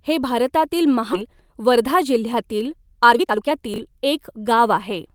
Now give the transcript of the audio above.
हे भारतातील महाराष्ट्र वर्धा जिल्ह्यातील आर्वी तालुक्यातील एक गाव आहे.